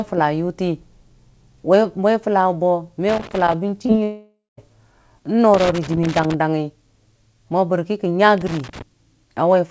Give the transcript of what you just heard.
fula wutii, wai fula bwo mən fula bənci nnorore jini dang dangngi mwo bərkən nya gəri awai